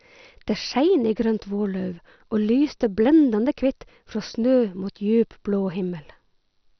Det skein i grønt vårlauv og lyste blendande kvitt frå snø mot djup, blå himmel.